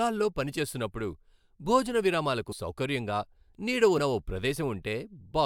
పొలాల్లో పని చేస్తున్నప్పుడు భోజన విరామాలకు సౌకర్యంగా నీడ ఓ ప్రదేశం ఉంటే